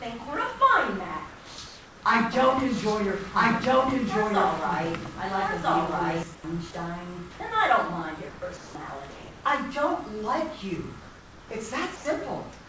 think we're a fine match. I don't enjoy your company. That's all right. I like the view and the sunshine, and I don't mind your personality. I don't like you. It's that simple.